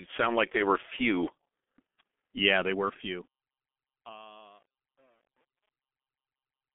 sound like they were few. Yeah, they were few. Uh, uh, but anyway, so then there